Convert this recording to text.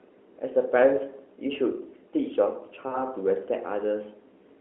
as a parent you should teach your child to respect others